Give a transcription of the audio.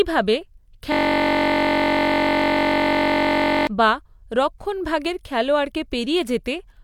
এইভাবে বা রক্ষণভাগের খেলোয়াড়কে পেরিয়ে যেতে,